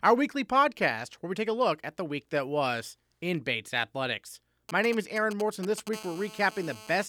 our weekly podcast where we take a look at the week that was in Bates athletics. My name is Aaron Morton. This week we're recapping the best